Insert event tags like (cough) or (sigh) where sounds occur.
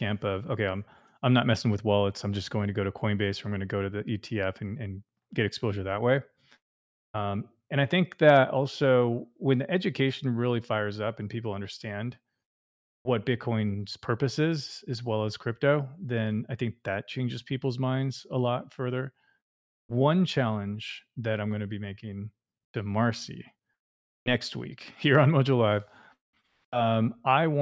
camp of, okay, I'm, I'm not messing with wallets. I'm just going to go to Coinbase or I'm going to go to the ETF and, and get exposure that way. Um, and I think that also when the education really fires up and people understand what Bitcoin's purpose is, as well as crypto, then I think that changes people's minds a lot further. One challenge that I'm going to be making to Marcy next week (laughs) here on Mojo Live, um, I